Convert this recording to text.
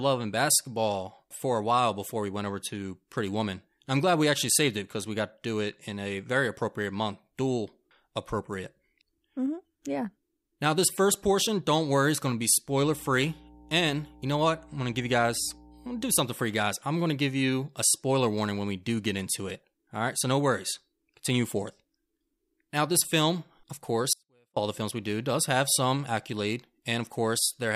Love and Basketball for a while before we went over to Pretty Woman. I'm glad we actually saved it because we got to do it in a very appropriate month, dual appropriate. Mm-hmm. Yeah. Now, this first portion, don't worry, is going to be spoiler free. And you know what? I'm going to give you guys, I'm going to do something for you guys. I'm going to give you a spoiler warning when we do get into it. All right, so no worries. Continue forth. Now, this film, of course, all the films we do, does have some accolade. And of course, there